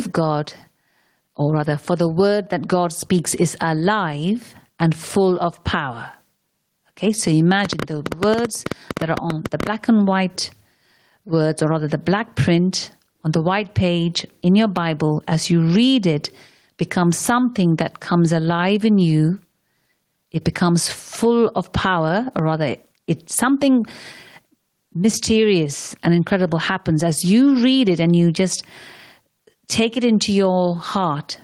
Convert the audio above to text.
of God, or rather, for the Word that God speaks is alive and full of power. Okay, so imagine the words that are on the black and white words, or rather, the black print on the white page in your Bible, as you read it, becomes something that comes alive in you. It becomes full of power, or rather, it's something mysterious and incredible happens as you read it and you just take it into your heart.